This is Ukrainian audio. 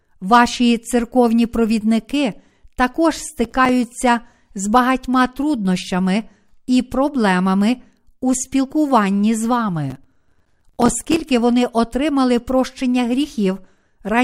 Ваші церковні провідники також стикаються з багатьма труднощами і проблемами у спілкуванні з вами оскільки вони отримали прощення гріхів